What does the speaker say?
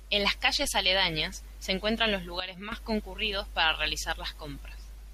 En las calles aledañas, se encuentran los lugares más concurridos para realizar las compras.